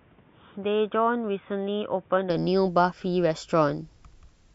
Dejon recently opened a new Barfi restaurant